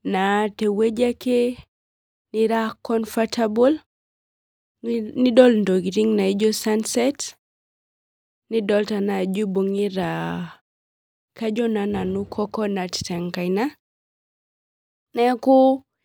tewueji nira comfortable nidol ntokitin nijo sunsets nidolita na ajo ibungita coconut telukunya neaku